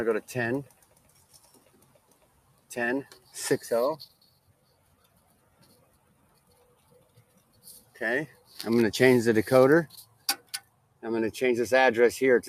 to go to 10. 10, 6 -0. Okay, I'm gonna change the decoder. I'm gonna change this address here to